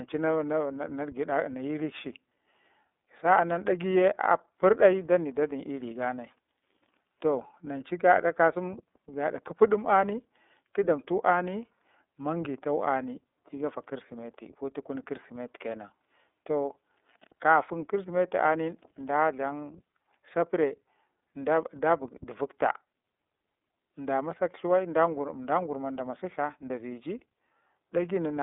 nancu nan nayi rikshi sa'anan ɗagai ke a pərɗai dani dani i ri ga nai. Toh nan ci gada ka sunu kə pədim ani kə damtau ani mangitau ani gafa kirsimeti putu kunu kirsimeti ke nan. Toh kafin kirsimeti a nin da dlam sapire "da bi dabi" dəvuk taa da masa tluwai nda gurma da ma si tla da ziji ɗagai na